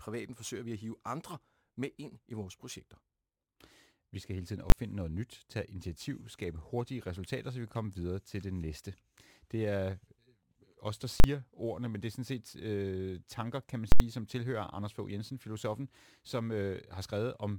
privaten forsøger vi at hive andre med ind i vores projekter. Vi skal hele tiden opfinde noget nyt, tage initiativ, skabe hurtige resultater, så vi kommer videre til det næste. Det er os, der siger ordene, men det er sådan set øh, tanker, kan man sige, som tilhører Anders Fogh Jensen, filosofen, som øh, har skrevet om